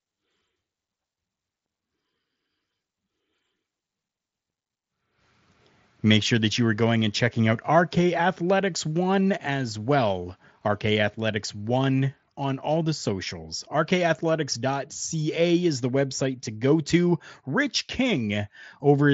Make sure that you are going and checking out RK Athletics 1 as well. RK Athletics 1 on all the socials. RKathletics.ca is the website to go to. Rich King over